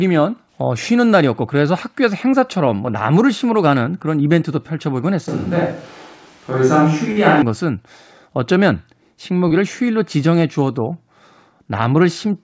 어, 쉬는 날이었고 그래서 학교에서 행사처럼 뭐 나무를 심으러 가는 그런 이벤트도 펼쳐보곤 했었는데 더 이상 휴일이 아닌 것은 어쩌면 식목일을 휴일로 지정해 주어도 나무를 심지